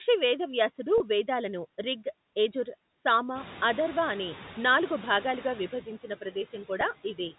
ఋషి వేదవ్యాసుడు వేదాలను రిగ్, యజుర్, సామ, అథర్వ అనే నాలుగు భాగాలుగా విభజించిన ప్రదేశం కూడా ఇదే.